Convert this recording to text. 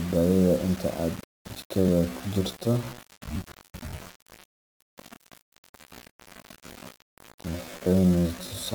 badbaadadaada inta aad jikada ku jirto, wuxuuna tusaale